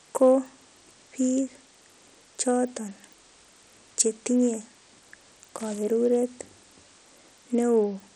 ko bik choton chetinye koberuret neo